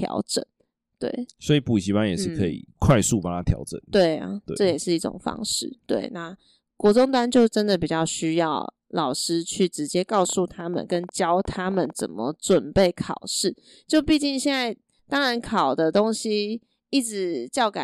调整。对，所以补习班也是可以快速把它调整。对啊，这也是一种方式。对，那国中班就真的比较需要老师去直接告诉他们，跟教他们怎么准备考试。就毕竟现在，当然考的东西一直教改，